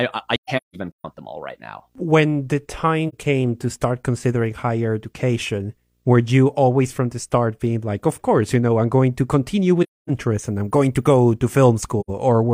I, I can't even count them all right now when the time came to start considering higher education were you always from the start being like of course you know i'm going to continue with centrist and i'm going to go to film school or